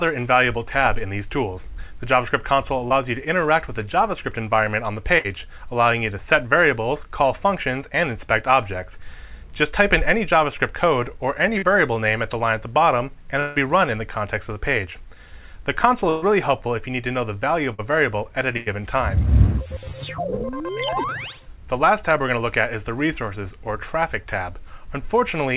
invaluable tab in these tools. The JavaScript console allows you to interact with the JavaScript environment on the page, allowing you to set variables, call functions, and inspect objects. Just type in any JavaScript code or any variable name at the line at the bottom, and be run in the context of the page. The console is really helpful if you need to know the value of a variable at any given time. The last tab we're going to look at is the Resources or Traffic tab. Unfortunately,